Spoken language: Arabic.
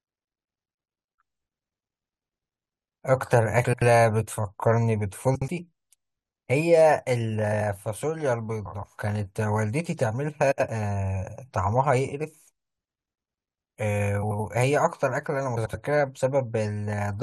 اكتر اكله بتفكرني بطفولتي هي الفاصوليا البيضاء كانت والدتي تعملها آه، طعمها يقرف آه، وهي اكتر اكله انا متذكرها بسبب الضرب